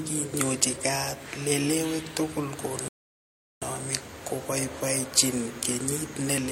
Yeki nyochi kaat lelewek tugul konami kobaibaenjin kenyit ne